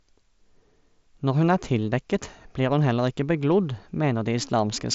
Når hun er tildekket, blir hun heller ikke beglodd , mener de islamske